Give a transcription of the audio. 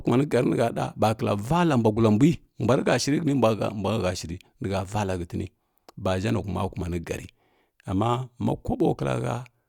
kumani gəri nehə ɗa bakla va la mbuagul ambui mburehə shiri hena mbua həhəghə shiri nihəvala hətini ba ʒhə nihuma kumani gəri amma ma koɓo klahə